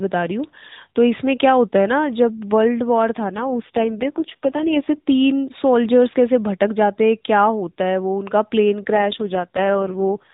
बता रही हूँ तो इसमें क्या होता है ना जब वर्ल्ड वॉर था ना उस टाइम पे कुछ पता नहीं ऐसे तीन सोल्जर्स कैसे भटक जाते हैं क्या होता है वो उनका प्लेन क्रैश हो जाता है और वो